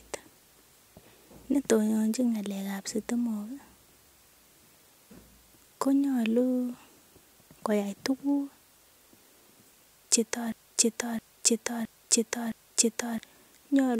netononjin ng'alek ab stimok ih konyolu koyai tuguk chetoreti Nyolu